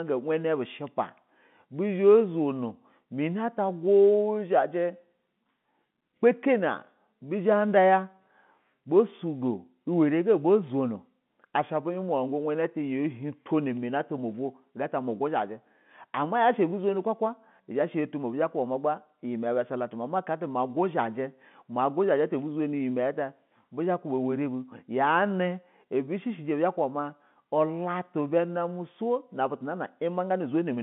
uwɛ nab u ushupa, bɛ zha zono manɛ ata guzhojɛ kpakɛ na bizha ba sugo bonzono uwɛri ga ba zono asha asha buyima guja mania ta ma hunto mugata mu guzhajɛ, ama abu zunɛ kuka izha shɛ yatu mo bizha ba ku bama iyi maya bu zhashɛ latumi ama aka ata ma guzhajɛ bɛ zha ba kuba uware bu ulatu bɛ namɛ soun nab utu zunɛ nɛ mani